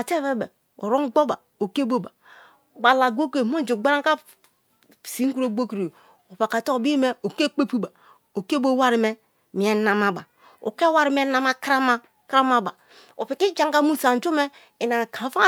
bebe o ongboba o ke boba bala goye-goye muju gbori-anga sin kro gbokiri o pakate obii me oke kpepuba ke bo wari me mie namaba o ke wari me nama krama-kramaba o piki jein anga mu so ani jume i ani kanfante